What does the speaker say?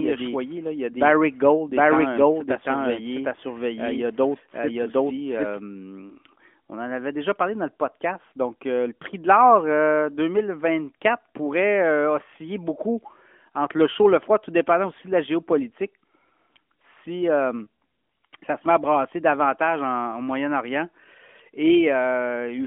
choyé. Il y a des Barry Gold étant un titre à surveiller. Euh, il y a d'autres titres aussi. Euh, on en avait déjà parlé dans le podcast. Donc, euh, le prix de l'or 2024 pourrait osciller beaucoup entre le chaud et le froid, tout dépendant aussi de la géopolitique. Si ça se met à brasser davantage en, en Moyen-Orient et